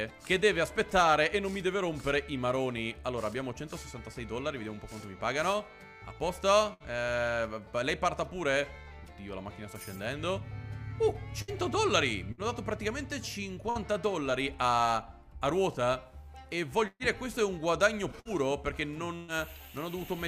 che deve aspettare e non mi deve rompere i maroni Allora, abbiamo 166 dollari, vediamo un po' quanto mi pagano A posto eh, Lei parta pure Oddio, la macchina sta scendendo Uh, 100 dollari Mi hanno dato praticamente 50 dollari a a ruota E voglio dire questo è un guadagno puro perché non, non ho dovuto